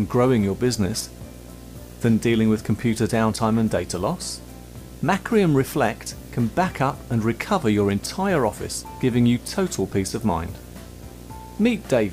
and growing your business than dealing with computer downtime and data loss? Macrium Reflect can back up and recover your entire office, giving you total peace of mind. Meet David.